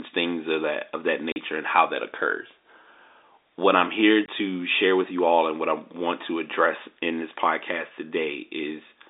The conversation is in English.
things of that of that nature and how that occurs. What I'm here to share with you all and what I want to address in this podcast today is